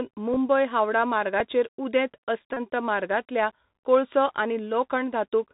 मुंबय हावड़ा मार्गाचेर उदेंत अस्तंत मार्गांतल्या कोळसो आनी लोखण धातुक